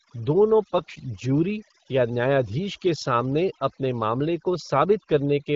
दोनों पक्ष ज्यूरी या न्यायाधीश के सामने अपने मामले को साबित करने के